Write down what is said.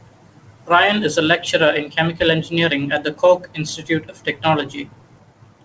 Ryan is a lecturer in Chemical Engineering at the Cork Institute of Technology.